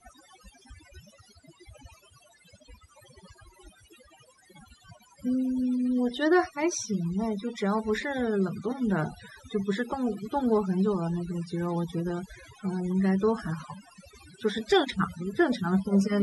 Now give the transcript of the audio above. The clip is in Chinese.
嗯，我觉得还行哎，就只要不是冷冻的，就不是冻冻过很久的那种鸡肉，我觉得呃应该都还好，就是正常正常新鲜